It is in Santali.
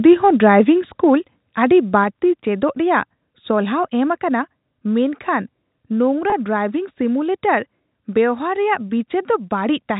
ᱡᱩᱫᱤᱦᱚᱸ ᱰᱨᱟᱭᱵᱷᱤᱝ ᱥᱠᱩᱞ ᱟᱹᱰᱤ ᱵᱟᱹᱲᱛᱤ ᱪᱮᱪᱚᱜ ᱨᱮᱭᱟᱜ ᱥᱚᱞᱦᱟᱣ ᱮᱢ ᱟᱠᱟᱱᱟ, ᱢᱮᱱᱠᱷᱟᱱ ᱱᱚᱝᱨᱟ ᱰᱨᱤᱵᱷᱤᱝ ᱥᱤᱢᱩᱞᱤᱴᱚᱨ ᱵᱮᱶᱦᱟᱨ ᱨᱮᱭᱟᱜ ᱵᱤᱪᱟᱹᱨ ᱫᱚ ᱵᱟᱹᱲᱤᱡ ᱛᱟᱦᱮᱸ